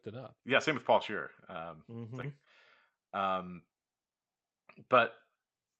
it up. Yeah, same with Paul Shearer. Um, mm-hmm. Like, um, but